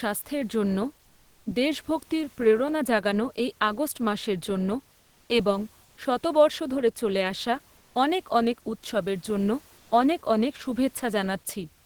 স্বাস্থ্যের জন্য, দেশভক্তির প্রেরণা জাগানো এই আগষ্ট মাসের জন্য এবং শতবর্ষ ধরে চলে আসা অনেক অনেক উৎসবের জন্য অনেক অনেক শুভেচ্ছা জানাচ্ছি।